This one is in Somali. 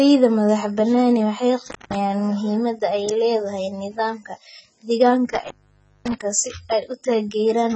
madax-bannaani waxay qiimeeyaan muhiimadda ay leedahay nidaamka deegaanka si ay u taageeraan